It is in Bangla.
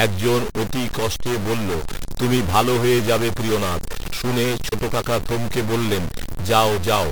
একজন অতি কষ্টে বললো, তুমি ভালো হয়ে যাবে প্রিয়নাথ৷ শুনে ছোটকাকা থমকে বললেন যাও যাও